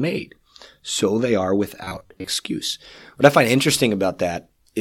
made. So they are without excuse. What I find interesting about that